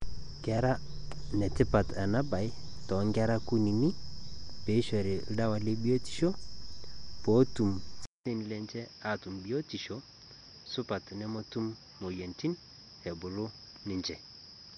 Kera enetipat ena Baye too Nkera kunyinyi peishori ildawa le biotisho peetum eseseni lenye aatum biotisho supat nemetum emoyiaritin ebulu ninche.